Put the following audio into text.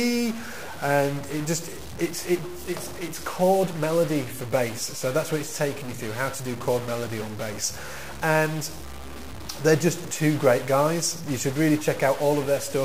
and it just, it's, it, it's, it's chord melody for bass. So that's what it's taking you through, how to do chord melody on bass. And they're just two great guys. You should really check out all of their